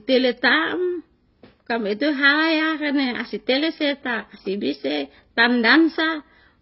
asitele tam kabeitu haya kane asitele se ta kasibi se tandan sa